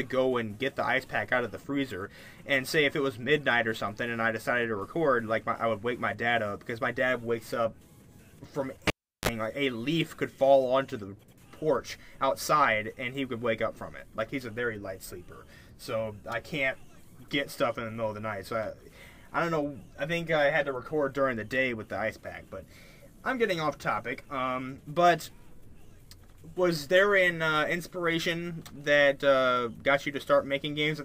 go and get the ice pack out of the freezer. And say if it was midnight or something, and I decided to record, like my, I would wake my dad up because my dad wakes up from Like a leaf could fall onto the porch outside, and he would wake up from it. Like he's a very light sleeper, so I can't get stuff in the middle of the night. So I, I don't know. I think I had to record during the day with the ice pack, but I'm getting off topic. Um, but was there an uh, inspiration that uh, got you to start making games? I